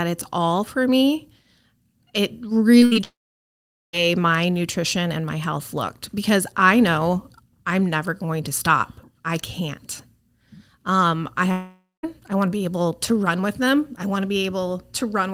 it's all for me, it really way my nutrition and my health looked because I know I'm never going to stop. I can't. Um, I have I want to be able to run with them. I want to be able to run